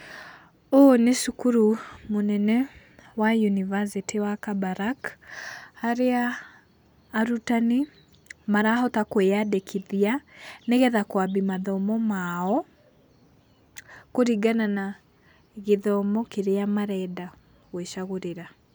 Ũũ nĩ cukuru mũnene wa univacitĩ wa Kabarak harĩa arutani marahota kwĩandĩkithia nĩgetha kwambia mathomo mao kũringana na gĩthomo kĩrĩa marenda gwĩcagũrĩra.